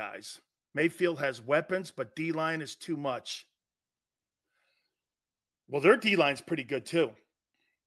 guys. Mayfield has weapons, but D line is too much. Well, their D line's pretty good too.